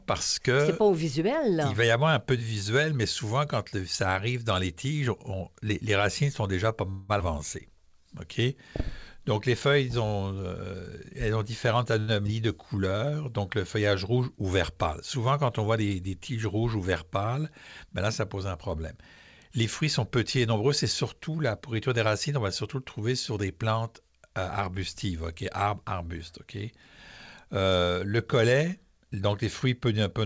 parce que... C'est pas au visuel, là. Il va y avoir un peu de visuel, mais souvent, quand ça arrive dans les tiges, les, racines sont déjà pas mal avancées. OK? Donc, les feuilles, euh, elles ont, différentes anomalies de couleur. Donc, le feuillage rouge ou vert pâle. Souvent, quand on voit des, tiges rouges ou vert pâle, ben là, ça pose un problème. Les fruits sont petits et nombreux. C'est surtout la pourriture des racines. On va surtout le trouver sur des plantes euh, arbustives, ok, arbres, arbustes, ok. Euh, le collet, donc les fruits